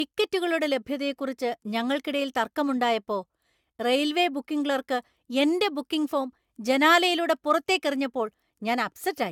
ടിക്കറ്റുകളുടെ ലഭ്യതയെക്കുറിച്ച് ഞങ്ങൾക്കിടയിൽ തർക്കമുണ്ടായപ്പോ റെയിൽവേ ബുക്കിംഗ് ക്ലാർക്ക് എന്‍റെ ബുക്കിംഗ് ഫോം ജനാലയിലൂടെ പുറത്തേക്ക് എറിഞ്ഞപ്പോൾ ഞാൻ അപ്‌സെറ്റ് ആയി